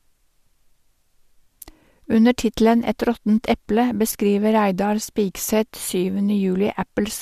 Under tittelen "Et råttent eple" beskriver Reidar Spigseth 7. juli Apples